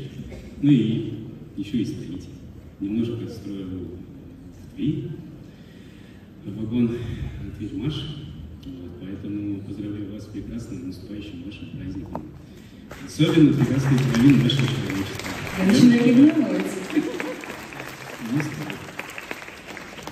ну и еще и строитель. Немножко строил в Твери, вагон Тверь-Маш, Э, поэтому поздравляю вас с прекрасным наступающим вашим праздником. Особенно прекрасный половин вашего человечества. Я начинаю ревновать.